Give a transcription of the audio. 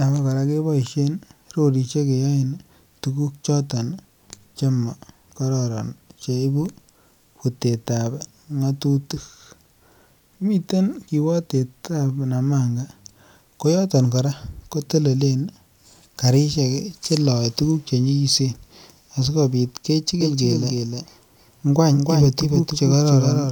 bakora keboishen rorishek keyoe tukuk choto chemokororon cheibu putetab ngimotutik miten kiwotetab Namanga koyoton Koraa kotelelen karishek cheloe tukuk chenyikisen asikopit kechikil kele ine tukuk chekororon